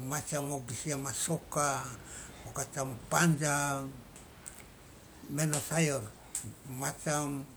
macam o bisia ma soka o kacang panjang mena sayor macam